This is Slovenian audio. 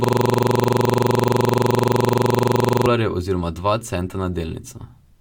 dolarjev oziroma dva centa na delnico.